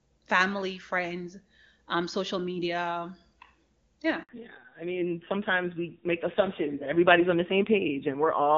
family, friends, um, social media. Yeah. Yeah. I mean, sometimes we make assumptions that everybody's on the same page and we're all